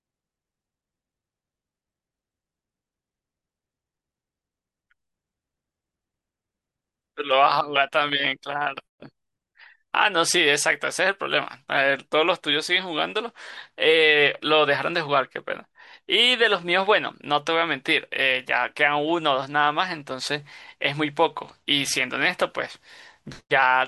tú lo vas a jugar también, claro. Ah, no, sí, exacto, ese es el problema. A ver, todos los tuyos siguen jugándolo. Eh, lo dejaron de jugar, qué pena. Y de los míos, bueno, no te voy a mentir, eh, ya quedan uno o dos nada más, entonces es muy poco. Y siendo honesto, pues ya